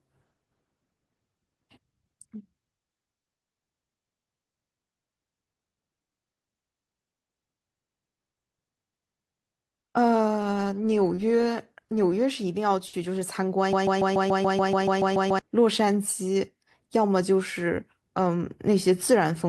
呃，纽约，纽约是一定要去，就是参观洛杉矶，要么就是嗯那些自然风